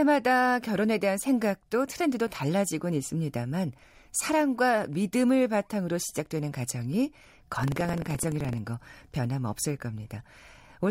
시대마다 결혼에 대한 생각도 트렌드도 달라지곤 있습니다만 사랑과 믿음을 바탕으로 시작되는 가정이 건강한 가정이라는 거 변함없을 겁니다.